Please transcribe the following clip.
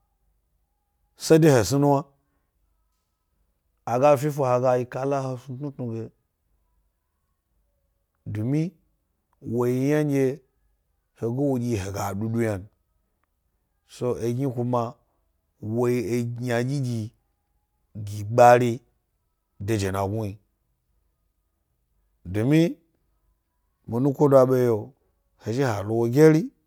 se de he sni nuwna aga fifa he ga yi kala yi he snu tnutnu gedomi wo yi ynandye he ga wo dyi he ga dudu yna. So edni kuma wo yi ynadoi dyi n. gbari de jenagnu yi. Domi mi nu kodo abe yiro he zhi ha lo wo geri